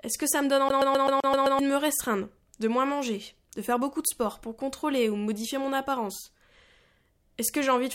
Est-ce que ça me donne envie de me restreindre de moins manger, de faire beaucoup de sport pour contrôler ou modifier mon apparence Est-ce que j'ai envie de